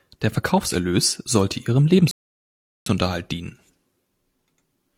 der Verkaufserlös sollte ihrem Lebensunterhalt dienen.